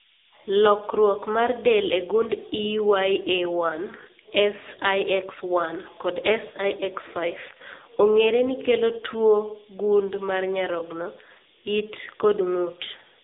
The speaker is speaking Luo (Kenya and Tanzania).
Lokruok mar del e gund EYA1, SIX1, kod SIX5, ong'ere ni kelo tuwo gund mar nyarogno, it kod ng'ut